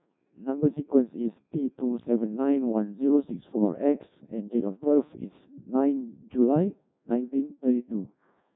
number sequence is T two seven nine one zero six four X and date of birth is nine July nineteen thirty two